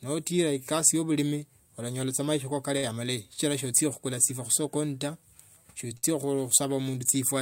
notila kasi ya bolimi noonyala sa maisha kako nekali malayi nochenda soochia khukula chifwa msokoni ta sochiye khusaba chifwa